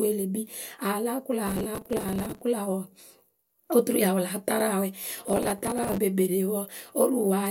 e le kpii a láa kʊla a láa kʊla a láa kʊla wǝǝ oturu ya wǝ láa ta rǝ awɛ. Wǝ́ wǝ la ta rǝ awɛ kpekperee wǝǝ, o ruu wǝ a